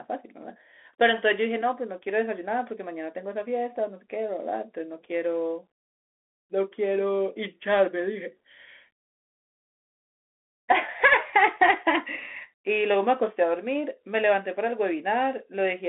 da fácil, ¿verdad? Pero entonces yo dije, no, pues no quiero desayunar porque mañana tengo esa fiesta, no sé qué, ¿verdad? Entonces no quiero, no quiero hincharme, dije. Y luego me acosté a dormir, me levanté para el webinar, lo dejé